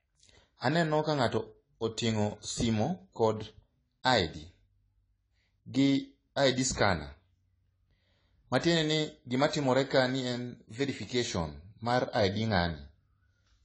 aneno ka ng'ato oting'o simu kod ID, gi ID scannar. Matiende ni gimatimore kani en verification mar ID ng'ano.